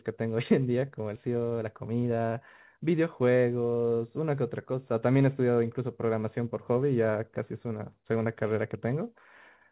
que tengo hoy en día, como el gimnasio, la comida, videojuegos, una que otra cosa. También he estudiado incluso programación por hobby, ya casi es una segunda carrera que tengo.